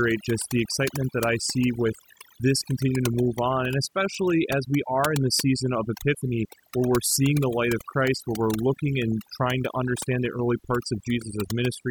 just the excitement that I see with this continuing to move on. And especially as we are in the season of Epiphany, where we're seeing the light of Christ, where we're looking and trying to understand the early parts of Jesus' ministry